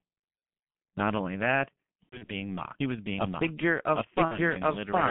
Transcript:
Not only that, he was being mocked a figure of fun in literary